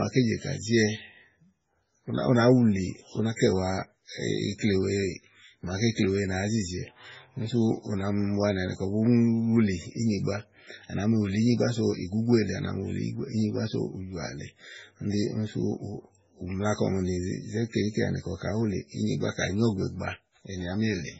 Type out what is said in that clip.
màaké jè kà zíwɛ, ú nàá ú nàá wuli, ù nàá kɛ wàa iklewèeè màaké ikle wèe nàáá zi zìiwɛɛ, úni sú ù nà mi wanìà ni kɔ bú wulì ínyigbá, à nàá wulì ínyigbá sò ìgúgú èle à nàá wulì yigbáínyigbá so ìjɔ̀à lèe. úni ɖí, úni sú ù mla ni kɔ ùŋonì i zé ke íkeanì kɔ kàá wulì ínyigbá kà nyó ɔ̀gbègbàa ènì àámi èle.